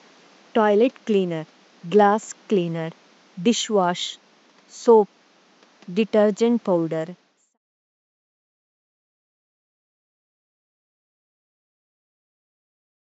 Toilet cleaner, glass cleaner, dish wash, soap, detergent powder, sanitizer, hand wash, ബോക phenyl. ഉന്ദു,